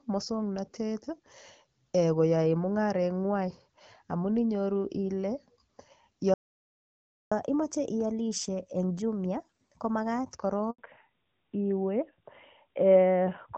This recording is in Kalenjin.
mosong'natet koyoei mung'areng'wai amun inyoru ile yo imoche iolishe eng' jumia komakat korok iwe komosta